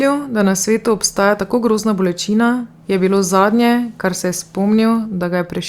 da na svetu obstaja tako grozna bolečina, je bilo zadnje, kar se je spomnil, da ga je